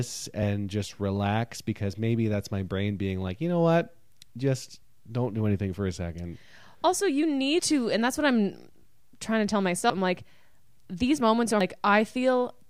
and just relax because maybe that's my brain being like, you know what, just don't do anything for a second. Also, you need to, and that's what I'm trying to tell myself. I'm like, these moments where I'm like, I feel